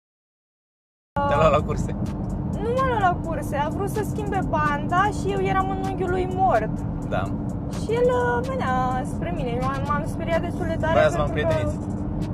Te-a luat la curse? Nu m-a luat la curse, a vrut să schimbe banda și eu eram în unghiul lui mort. Da. Și el uh, venea spre mine, m-am speriat destul de tare. Vreau să mă am Că...